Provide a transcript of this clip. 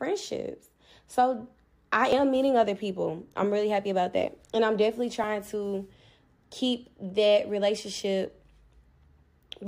friendships. So I am meeting other people. I'm really happy about that. And I'm definitely trying to keep that relationship